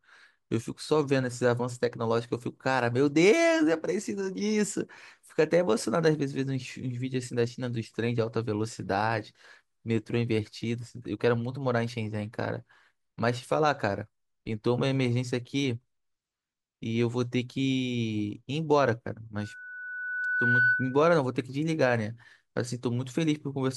Eu fico só vendo esses avanços tecnológicos, eu fico, cara, meu Deus, eu preciso disso. Fico até emocionado às vezes vendo uns, uns vídeos assim da China dos trens de alta velocidade, metrô invertido. assim. Eu quero muito morar em Shenzhen, cara. Mas te falar, cara, pintou uma emergência aqui e eu vou ter que ir embora, cara. Mas Tô muito... Embora não, vou ter que desligar, né? Mas, Assim, tô muito feliz por conversar